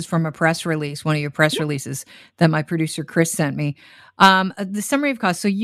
is from a press release, one of your press releases that my producer Chris sent me. Um, uh, the summary of costs. So